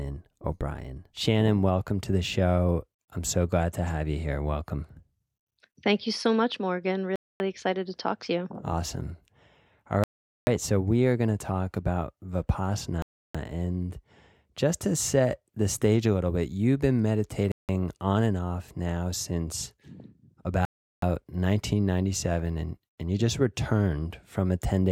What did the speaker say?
O'Brien. Shannon, welcome to the show. I'm so glad to have you here. Welcome. Thank you so much, Morgan. Really excited to talk to you. Awesome. All right. So, we are going to talk about Vipassana. And just to set the stage a little bit, you've been meditating on and off now since about 1997. And and you just returned from a 10